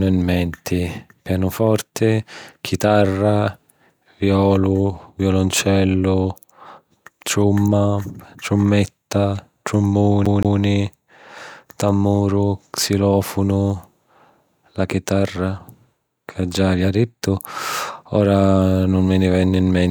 'n menti: pianoforti, chitarra, violu, violincellu, trumma, trummetta, trummuni, tammuru, xilofunu. La chitarra, ca già avia dittu. Ora nun mi veni 'n